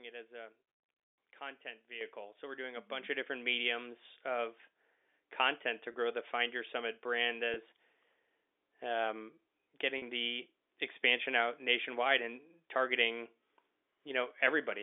it as a content vehicle. So we're doing a mm-hmm. bunch of different mediums of content to grow the Find Your Summit brand as um, getting the expansion out nationwide and targeting you know everybody